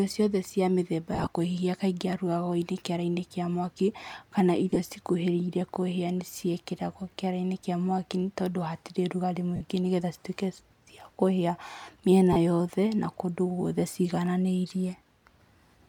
ciothe cia mĩthemba ya kũhĩhia kaingĩ ciarugagwo kĩara-inĩ kĩa mwaki, kana irio cikuhĩrĩirie kũhĩa nĩ ciekĩragwo kĩaro-inĩ kĩa mwaki nĩ tondũ wa hatirĩ rugarĩ mũingĩ nĩgetha cituĩke cia kũhĩa mĩena yothe na kũndũ guothe cĩgananĩirie.